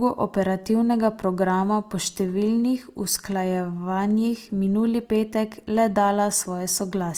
operativnega programa po številnih usklajevanjih minuli petek le dala svoje soglasje.